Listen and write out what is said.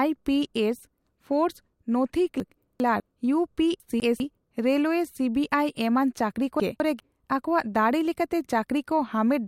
IPS air force navy clerk UPSC railway CBI ᱮᱢᱟᱱ ᱪᱟᱠᱨᱤ ᱠᱚᱨᱮ ᱜᱮ ᱟᱠᱚᱣᱟᱜ ᱫᱟᱲᱮ ᱞᱮᱠᱟᱛᱮ ᱪᱟᱠᱨᱤ ᱠᱚ ᱦᱟᱢᱮᱴ